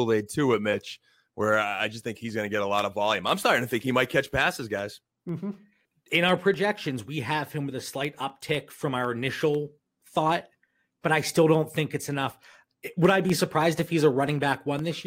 Aid too at Mitch, where I just think he's going to get a lot of volume. I'm starting to think he might catch passes, guys. Mm-hmm. In our projections, we have him with a slight uptick from our initial thought, but I still don't think it's enough. Would I be surprised if he's a running back one this